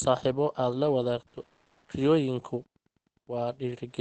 saaxiibo aad la wadaagto riyooyinku waa dhiirigelin.